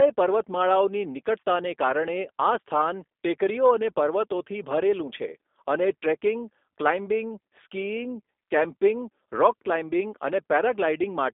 પર્વતમાળાઓની નિકટતાને કારણે, આ સ્થાન ટેકરીઓ અને પર્વતોથી ભરેલું છે અને trekking, climbing, skiing, camping, rock climbing અને પેરાગ્લાઇડિંગ માટે